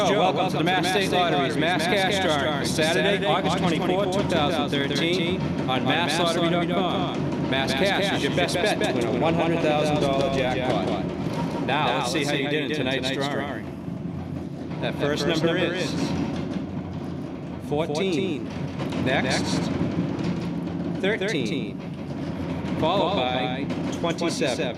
Joe. Welcome to the Mass State Lottery's Mass Cash Drawing for Saturday, August 24, 2013 on masslottery.com. Mass Cash is your best bet to win a $100,000 jackpot. Now, let's see how you did in tonight's drawing. That first number is 14. Next, 13, followed by 27.